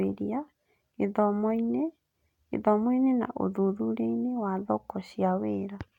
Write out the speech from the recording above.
ũtuĩria (ST&I) gĩthomo-inĩ, gĩthomo-inĩ na ũthuthuria-inĩ wa thoko cia wĩra.